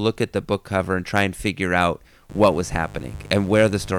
look at the book cover and try and figure out what was happening and where the story